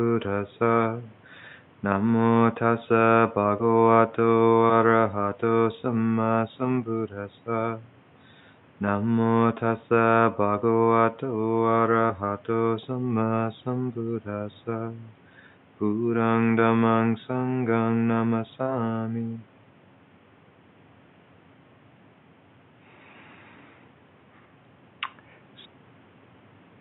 sambuddhassa. Namo tassa bhagavato arahato samma sambuddhassa. Namo tassa bhagavato arahato samma sambuddhassa. Purang damang sangang namasami.